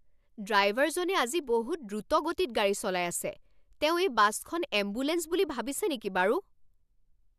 ড্ৰাইভাৰজনে আজি বহুত দ্ৰুতগতিত গাড়ী চলাই আছে। তেওঁ এই বাছখন এম্বুলেঞ্চ বুলি ভাবিছে নেকি বাৰু?